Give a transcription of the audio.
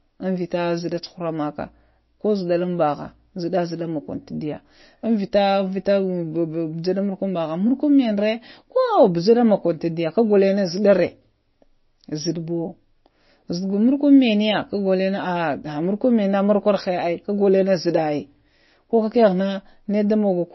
ŋvita zaɗa cuhura maka, ko zaɗalaŋbaha zaɗa mokono tədiya, ŋvita ghjadi mghga ko morkuŋ manəya na bula mokono tədəa zaɗarə, zuɗaɓuwo, zuɗuɓu markuŋ manaya kagolo na, kagolo na markuŋ məniya marakwa ərhaya kagolo na zuɗa ai, ko kaka ghe na nədamogo